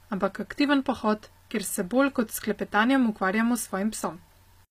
ampak aktiven pohod, kjer se bolj kot s klepetanjem ukvarjamo s svojim psom.